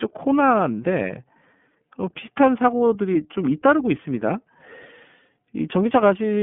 코나인데 어, 비슷한 사고들이 좀 잇따르고 있습니다. 이 전기차 가시신